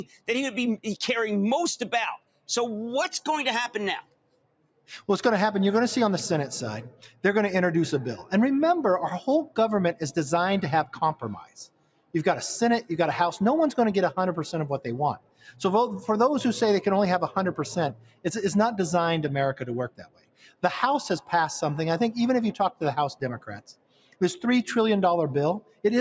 that he would be caring most about. So, what's going to happen now? What's going to happen, you're going to see on the Senate side, they're going to introduce a bill. And remember, our whole government is designed to have compromise. You've got a Senate, you've got a House, no one's going to get 100% of what they want. So for those who say they can only have 100%, it's, it's not designed America to work that way. The House has passed something, I think even if you talk to the House Democrats, this $3 trillion bill, it